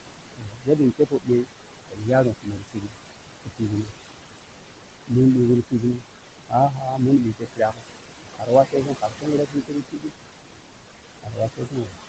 yadda ni tepo phe kuni nyaron ka mar siigi ti ti zuning lun ɗogo yi siini haham oni iyi kira go kari wasezun kari phegiri ya ɓigo ti siizun kari wasezun we